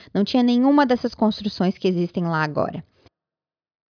Não tinha nenhuma dessas construções que existem lá agora.